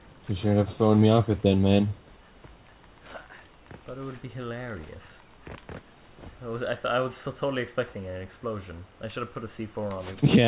You should have thrown me off it then, man. But it would be hilarious. I was, I, I was so totally expecting an explosion. I should have put a C4 on it. yeah,